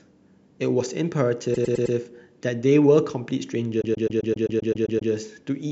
it was imperative that they were complete strangers to each